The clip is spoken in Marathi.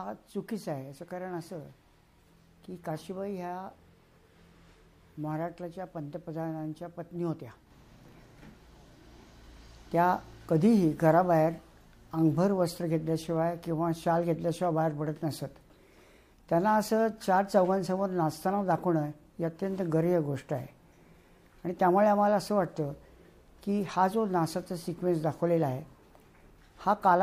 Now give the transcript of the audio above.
हा चुकीचा आहे याचं कारण असं की काशीबाई ह्या महाराष्ट्राच्या पंतप्रधानांच्या पत्नी होत्या त्या कधीही घराबाहेर अंगभर वस्त्र घेतल्याशिवाय किंवा शाल घेतल्याशिवाय बाहेर पडत नसत त्यांना असं चार चौघांसमोर नाचताना दाखवणं ही अत्यंत गरीय गोष्ट आहे आणि त्यामुळे आम्हाला असं वाटतं की हा जो नासाचा सिक्वेन्स दाखवलेला आहे हा कालाला